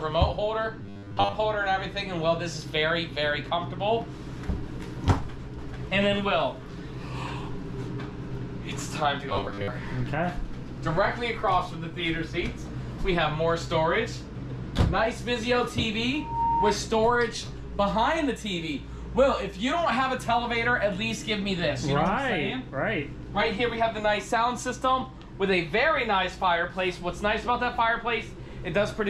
remote holder, cup holder, and everything. And Will, this is very, very comfortable. And then Will, it's time to go over here. Okay directly across from the theater seats. We have more storage. Nice Vizio TV with storage behind the TV. Will, if you don't have a televator, at least give me this. You know right, right. Right here we have the nice sound system with a very nice fireplace. What's nice about that fireplace, it does produce